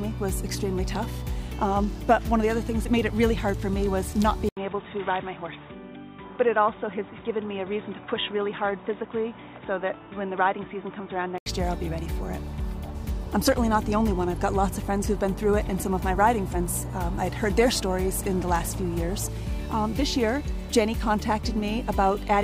was extremely tough. Um, but one of the other things that made it really hard for me was not being able to ride my horse. But it also has given me a reason to push really hard physically so that when the riding season comes around next year, I'll be ready for it. I'm certainly not the only one. I've got lots of friends who've been through it, and some of my riding friends, um, I'd heard their stories in the last few years. Um, this year, Jenny contacted me about adding